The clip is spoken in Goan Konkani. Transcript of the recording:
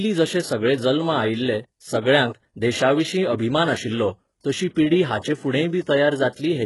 जशे सगळे जल्मा आयिल्ले, सगळ्यांक, देशाविशीं अभिमान आशिल्लो, तशी पिढी हाचेफुडेंयबी तयार जातली